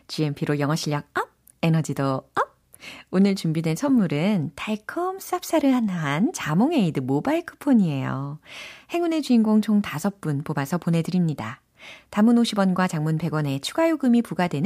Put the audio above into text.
GMP로 영어 실력 업! 에너지도 업! 오늘 준비된 선물은 달콤 쌉싸르한 자몽에이드 모바일 쿠폰이에요. 행운의 주인공 총 5분 뽑아서 보내드립니다. 담은 50원과 장문 1 0 0원의 추가 요금이 부과되는